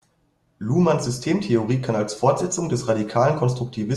Luhmanns Systemtheorie kann als Fortsetzung des radikalen Konstruktivismus